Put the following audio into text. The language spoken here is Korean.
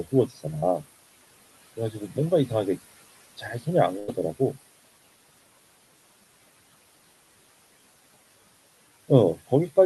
어두워지잖아 그래가지고 뭔가 이상하게 잘 손이 안 가더라고 어 거기까지